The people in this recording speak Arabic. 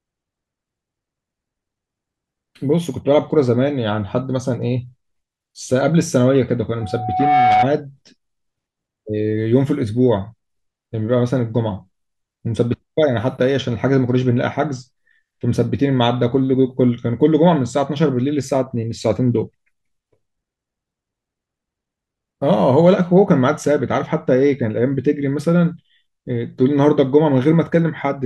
بص كنت بلعب كوره زمان يعني لحد مثلا ايه س- قبل الثانويه كده كنا مثبتين ميعاد إيه، يوم في الاسبوع يعني بيبقى مثلا الجمعه ومثبتين بقى يعني حتى ايه عشان الحجز ما كناش بنلاقي حجز فمثبتين الميعاد ده كل جو- كل كان كل جمعه من الساعه 12 بالليل للساعه 2 الساعتين دول اه هو لا هو كان ميعاد ثابت عارف حتى ايه كان الايام بتجري مثلا إيه، تقول النهارده الجمعه من غير ما تكلم حد